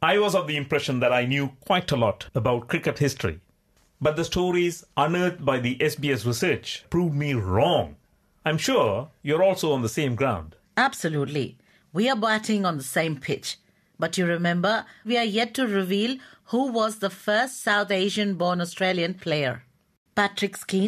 I was of the impression that I knew quite a lot about cricket history. But the stories unearthed by the SBS research proved me wrong. I'm sure you're also on the same ground. Absolutely. We are batting on the same pitch. But you remember, we are yet to reveal who was the first South Asian born Australian player. Patrick Skeen